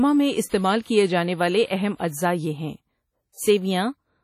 میں استعمال کیے جانے والے اہم اجزاء یہ ہیں، سویاں،